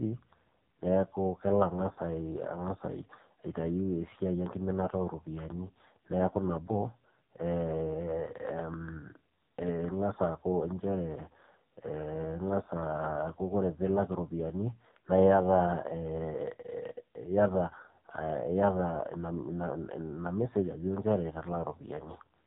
neeku kalo angas aitayu esiai enkiminta ooropiyiani. neeku, nabo, ingas aaku nchere ore pee ilak iropiyiani iyata Ina message ajo nchere italaa iropiyiani.